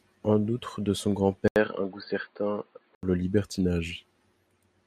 en outre de son grand-père un goût certain pour le libertinage.